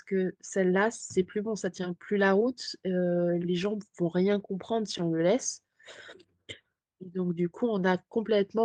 que celle-là, c'est plus bon, ça tient plus la route. Euh, les gens vont rien comprendre si on le laisse. Et donc, du coup, on a complètement